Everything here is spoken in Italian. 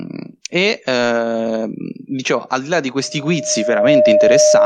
e uh, diciamo al di là di questi guizzi veramente interessanti